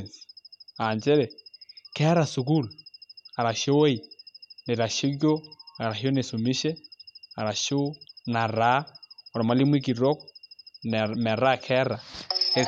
aa nchere keeta sukuul arashu ewuei naitashoikio arashu naisumishe arashu nataa ormalimui kitok metaa keeta